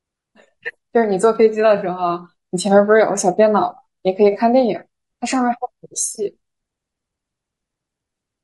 就是你坐飞机的时候，你前面不是有个小电脑吗，也可以看电影，它上面还有游戏。